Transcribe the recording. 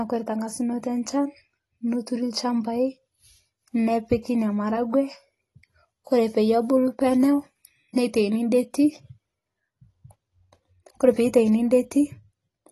kore teng'asuno enshan noturi lchampai nepiki inia maragwee kore peiye ebulu peneu nentaini ndetii kore peitaini ndetii